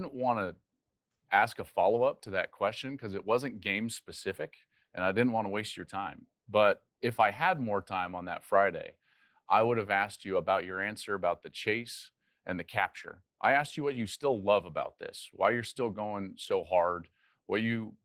want to ask a follow up to that question because it wasn't game specific, and I didn't want to waste your time. But if I had more time on that Friday, I would have asked you about your answer about the chase and the capture. I asked you what you still love about this, why you're still going so hard, what you